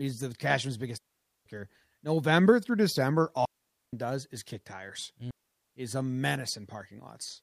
He's the Cashman's biggest kicker. November through December, all does is kick tires. Mm. He's a menace in parking lots.